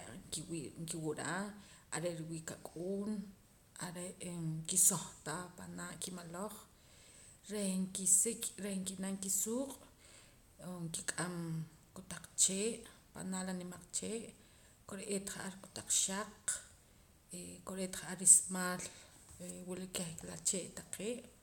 nkiwii' kiwura are' nriwii' kak'uun are' e nkisoh ta panaa' kimaloj rej nkisik' reh ki'nam kisuuq' n'oo nkik'am kotaq chee' panaa' la nimaq chee' kore'eet ja'ar kotaq xaq kore'eet ja'ar rismaal wula keh la chee' taqee'